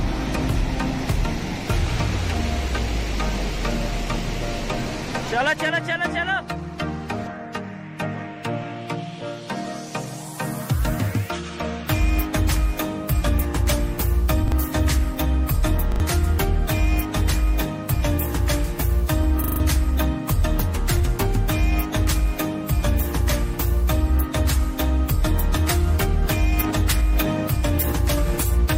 चलो चलो चलो चलो